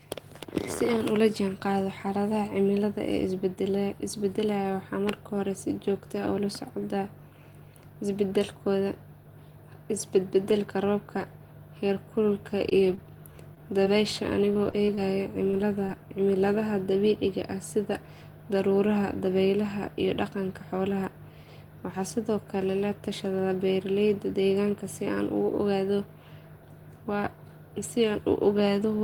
Si aan ula jaanqaado xaaladaha cimilada ee isbeddelaya waxaan marka hore si joogto ah ula socdaa isbedbedelka roobka, heerkulka iyo dabaysha anigoo eegaya calaamadaha dabiiciga ah sida daruuraha, dabaylaha iyo dhaqanka xoolaha. Waxaan sidoo kale la tashadaa beeraleyda deegaanka si aan u ogaado